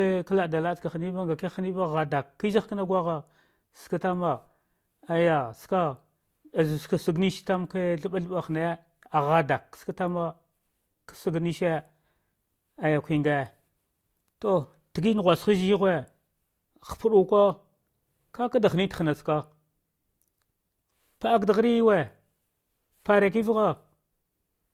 ke la'a da ba tsaka haneve nga kehah haneva nga kiha haneve, ghadale wha zagha kane, gwagha ska tamka ayya sva azva zuu neshritam ka thdan thda hane ah ghada k svatana ka sqa mishi aya kwange to tigio husha zegha hapaika kakada hine da hana que pada daragh yuwe pura vegha